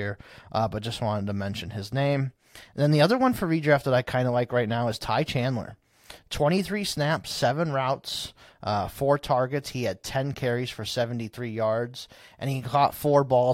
here, uh, but just wanted to mention his name. And then the other one for redraft that I kind of like right now is Ty Chandler. 23 snaps, seven routes, uh, four targets. He had 10 carries for 73 yards, and he caught four balls